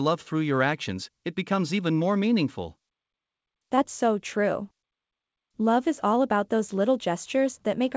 love through your actions, it becomes even more meaningful. That's so true. Love is all about those little gestures that make